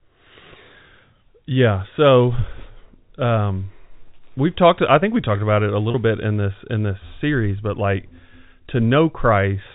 Yeah. So, um, we've talked. I think we talked about it a little bit in this in this series, but like to know Christ